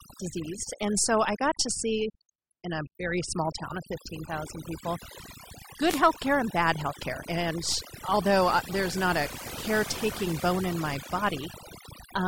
disease, and so I got to see in a very small town of fifteen thousand people good healthcare and bad healthcare. And although uh, there's not a caretaking bone in my body,